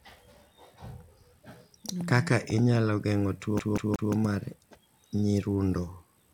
Kaka inyalo geng'o tuo mar nyirundo